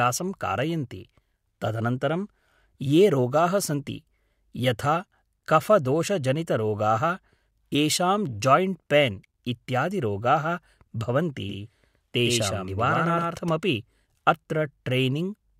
अभ्यासं कारयन्ति तदनन्तरं ये रोगाः सन्ति यथा कफदोषजनितरोगाः येषां जायिण्ट् पेन् इत्यादिरोगाः भवन्ति तेषां निवारणार्थमपि अत्र ट्रेनिङ्ग्